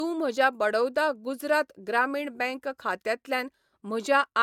तूं म्हज्या बडौदा गुजरात ग्रामीण बँक खात्यांतल्यान म्हज्या